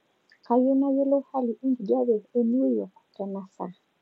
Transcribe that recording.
kayieu nayilou hali enkijape enew york tenaa saa